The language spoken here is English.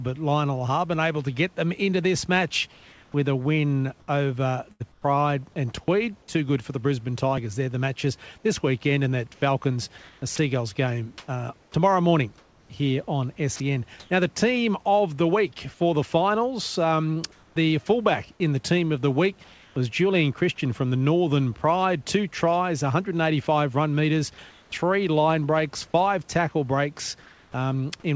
But Lionel Harbin able to get them into this match with a win over the Pride and Tweed. Too good for the Brisbane Tigers. They're the matches this weekend and that Falcons uh, Seagulls game uh, tomorrow morning here on SEN. Now, the team of the week for the finals, um, the fullback in the team of the week was Julian Christian from the Northern Pride. Two tries, 185 run metres, three line breaks, five tackle breaks, um, in